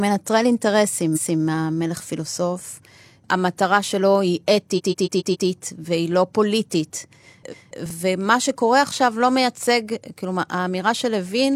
מנטרל אינטרסים מהמלך פילוסוף, המטרה שלו היא אתית והיא לא פוליטית. ומה שקורה עכשיו לא מייצג, כאילו, האמירה של לוין,